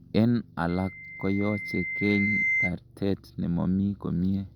En alak koyoche keeny tartet nemomi komie.